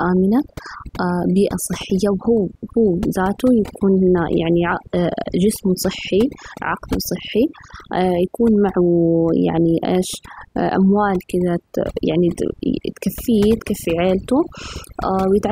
آمنة، بيئة صحية وهو هو ذاته يكون يعني ع جسمه صحي ،عقله صحي، يكون معه يعني إيش؟ أموال كذا يعني ت تكفيه تكفي عيلته ويتعلم